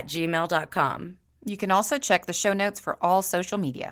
gmail.com. You can also check the show notes for all social media.